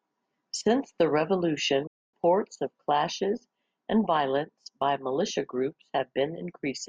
Since the revolution, reports of clashes and violence by militia groups have been increasing.